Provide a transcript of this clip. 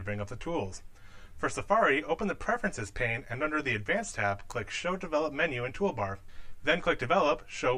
bring up the tools. For Safari, open the Preferences pane and under the Advanced tab, click Show Develop Menu and Toolbar. Then click Develop, Show